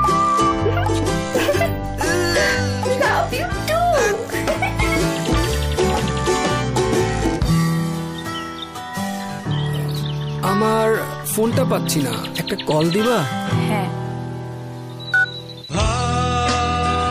আমার ফোনটা পাচ্ছি না একটা কল দিবা হ্যাঁ মনের